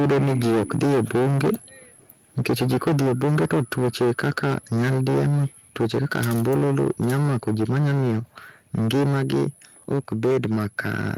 iyudo ni ji okdhi e bung'e nikech jii kodhi e bung'e to tuoche kaka nyaldiema tuoche kaka ambululu nyalo mako ji ma nya miyo ng'ima gi ok bed makare.